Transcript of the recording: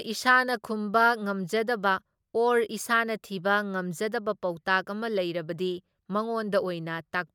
ꯏꯁꯥꯅ ꯈꯨꯝꯕ ꯉꯝꯖꯗꯕ ꯑꯣꯔ ꯏꯁꯥꯅ ꯊꯤꯕ ꯉꯝꯖꯗꯕ ꯄꯥꯎꯇꯥꯛ ꯑꯃ ꯂꯩꯔꯕꯗꯤ ꯃꯉꯣꯟꯗ ꯑꯣꯏꯅ